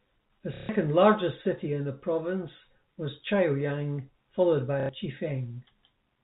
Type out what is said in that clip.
The second largest city in the province was Chaoyang, followed by Chifeng.